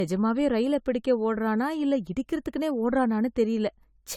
நிஜமாவே ரயில பிடிக்க ஓடுறானா, இல்ல இடிக்கறதுக்குனே ஓடுறானான்னு தெரியல.